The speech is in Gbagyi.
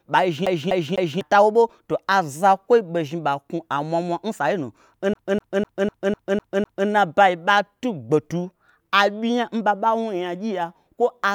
ɓai zhni atawoɓo to azakwoi ɓei zhni ɓa knwu amwamwa n sayi nu nna bai ɓa tu gbetu aɓyinya n ɓa'ɓa wnu nyagyi ya kwo